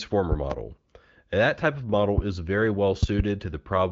transformer model. That type of model is very well suited to the problem